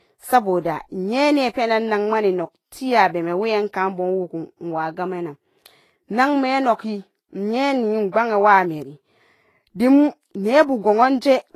saboda inyene penan namana nok leyabemu. demnebu gonje